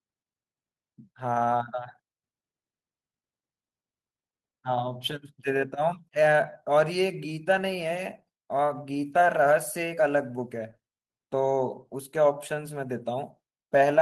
हाँ हाँ ऑप्शन दे देता हूँ अ, और ये गीता नहीं है और गीता रहस्य एक अलग बुक है तो उसके ऑप्शंस मैं देता हूँ पहला